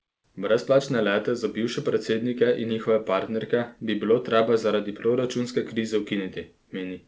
Brezplačne lete za bivše predsednike in njihove partnerke bi bilo treba zaradi proračunske krize ukiniti, meni.